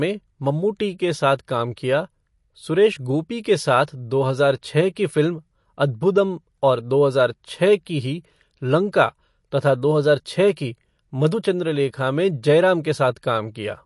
में मम्मुट्टी के साथ काम किया, सुरेश गोपी के साथ दो हजार छः की फिल्म अद्भुदम् और दो हजार छः की ही लंका तथा दो हजार छः की मधुचंद्रलेखा में जयराम के साथ काम किया।